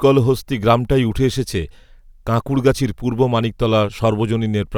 শ্রীকলহস্তি গ্রামটাই উঠে এসেছে কাঁকূড়গাছির পূর্ব মানিকতলা সর্বজনীনের